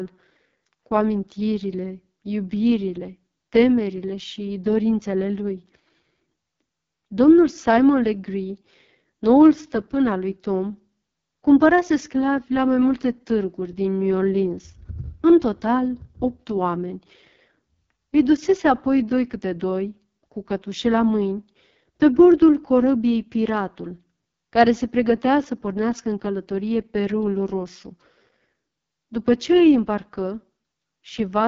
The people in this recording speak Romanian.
cu amintirile, iubirile, temerile și dorințele lui – Domnul Simon Legree, noul stăpân al lui Tom, cumpărase sclavi la mai multe târguri din New Orleans, în total opt oameni. Îi dusese apoi doi câte doi, cu cătușe la mâini, pe bordul corăbiei Piratul, care se pregătea să pornească în călătorie pe râul roșu. După ce îi îmbarcă și vasul